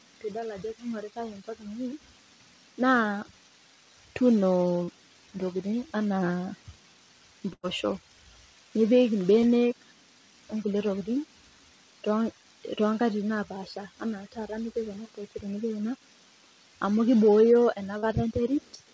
piidol ajo keinguritai engop inyi naa tuuno enaa mboosho toongatitin naapaasha amu kibooyo enapata enterit